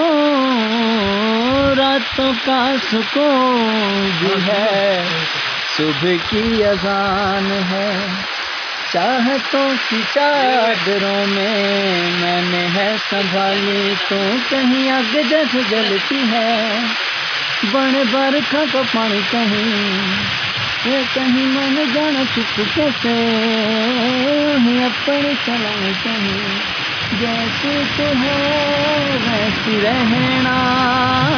रातों का सुकून भी है सुबह की अजान है चाहतों की चादरों में मैंने है संभाली तो कहीं आग जैसे जलती है बण बरखा का पानी कहीं ये कहीं मैंने जाना चुप कैसे अपने चलाने कहीं जैसे तो है वैसी रहना